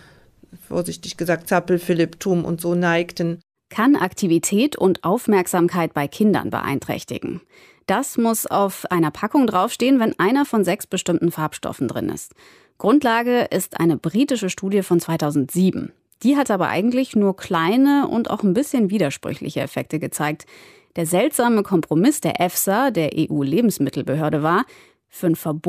vorsichtig gesagt, Zappel, Philipptum und so neigten. Kann Aktivität und Aufmerksamkeit bei Kindern beeinträchtigen. Das muss auf einer Packung draufstehen, wenn einer von sechs bestimmten Farbstoffen drin ist. Grundlage ist eine britische Studie von 2007. Die hat aber eigentlich nur kleine und auch ein bisschen widersprüchliche Effekte gezeigt. Der seltsame Kompromiss der EFSA, der EU-Lebensmittelbehörde, war, für ein Verbot